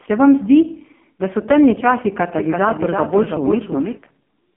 Se vam zdi, da so temni časi katalizator za boljšo umetnost?